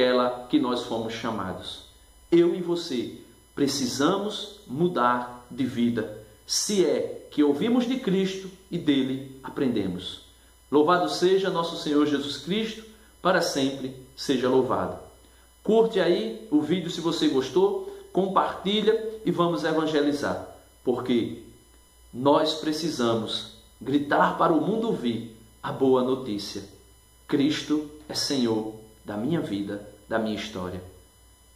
daquela que nós fomos chamados. Eu e você precisamos mudar de vida, se é que ouvimos de Cristo e dele aprendemos. Louvado seja nosso Senhor Jesus Cristo, para sempre seja louvado. Curte aí o vídeo se você gostou, compartilha e vamos evangelizar, porque nós precisamos gritar para o mundo ouvir a boa notícia Cristo é Senhor da minha vida, da minha história.